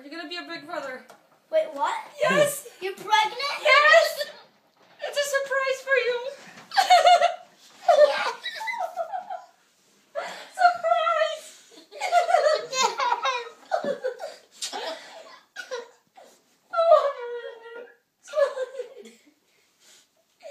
You're gonna be a big brother. Wait, what? Yes! You're pregnant?